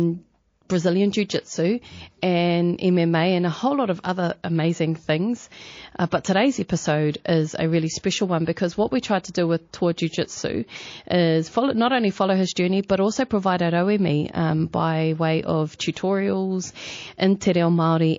in Brazilian Jiu Jitsu and MMA and a whole lot of other amazing things. Uh, but today's episode is a really special one because what we tried to do with Tour Jiu Jitsu is follow, not only follow his journey, but also provide aroemi um, by way of tutorials in Te Reo Māori